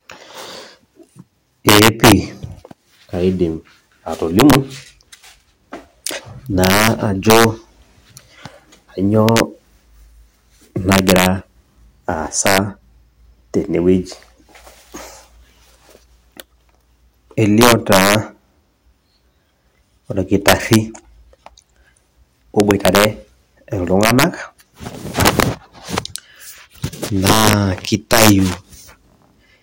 Eepi aidim atolimu ajo kainyio nagira aasa tenewueji . Elio orkitari ogira aboitare iltunganak naa kitayu